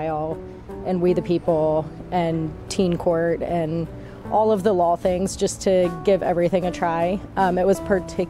trial and We the People and teen court and all of the law things just to give everything a try. Um, it was particularly